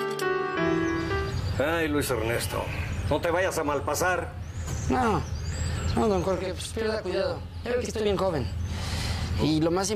Ay, Luis Ernesto, no te vayas a malpasar. No, no, don Jorge, pues pierda cuidado. Ya ve que estoy bien joven. Y lo más